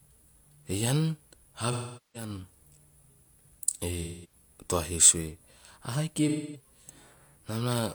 ean haveveo E toa hee sue "ahaiki nam na